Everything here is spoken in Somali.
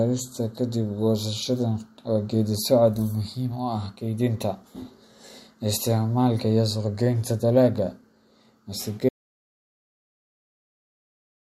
diyaarintiisa ka dib goosashada waa geedi socod muhiim u ah kaydinta, isticmaalka, iyo suuq geynta dalagga. Masagadu